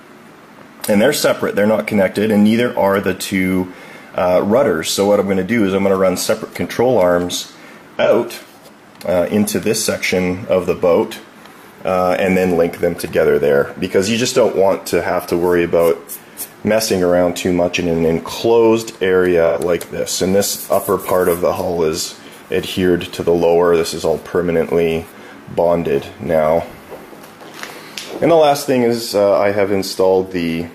And they're separate, they're not connected, and neither are the two uh, rudders. So what I'm going to do is I'm going to run separate control arms out uh, into this section of the boat uh, and then link them together there because you just don't want to have to worry about messing around too much in an enclosed area like this. And this upper part of the hull is adhered to the lower. This is all permanently bonded now. And the last thing is uh, I have installed the